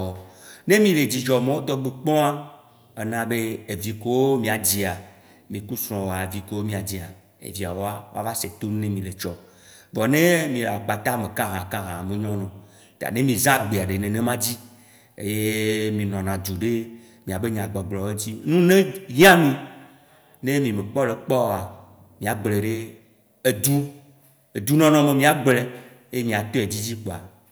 Ne mi le dzidzɔ mawo tɔŋgbi kpɔa, ana be edzi kewo miadzia, mi ku srɔ̃wòa vi ke wo mia dzia, ɖeviawoa woava se tonu ne mi le tsɔ. Vɔ ne mì le akpata me kahãkahã, me nyona o. Ta ne mi zã agbea ɖe nenema dzi, ye minɔna dzu ɖe miabe nyagbɔgblɔwo dzi, nu yi ne hiã mi, ne mi me kpɔ le kpɔ oa, miagblɔɛ ɖe edzu, dzunɔnɔnɔ me miagblɔe. Ye miatɔe dzidzi kpoa